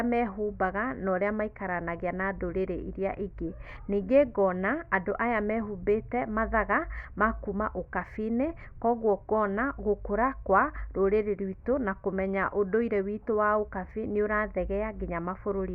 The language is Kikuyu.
mehumbaga, na ũrĩa maikaranagia na ndũrĩrĩ iria ingĩ. Ningĩ ngona, andũ aya mehumbĩte mathaga, ma kuma ũkabi-inĩ koguo ngona gũkũra kwa rũrĩrĩ rwitu na kũmenya ũndũire witũ wa ũkabi nĩũrathegea nginya mabũrũri